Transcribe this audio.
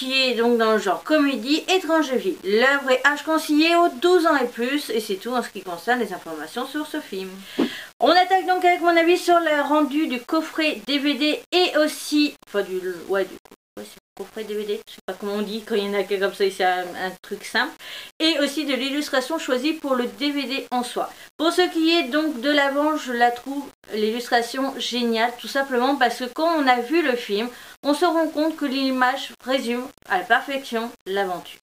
qui est donc dans le genre comédie étrange vie. L'œuvre est âge conseillé aux 12 ans et plus et c'est tout en ce qui concerne les informations sur ce film. On attaque donc avec mon avis sur le rendu du coffret DVD et aussi, enfin du, ouais, du coup, c'est coffret DVD, je sais pas comment on dit quand il y en a qui comme ça, c'est un, truc simple. Et aussi de l'illustration choisie pour le DVD en soi. Pour ce qui est donc de l'avant, je la trouve l'illustration géniale, tout simplement parce que quand on a vu le film, on se rend compte que l'image résume à la perfection l'aventure.